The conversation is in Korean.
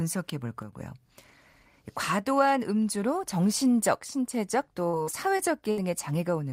분석해 볼 거고요. 과도한 음주로 정신적, 신체적 또 사회적 기능에 장애가 오는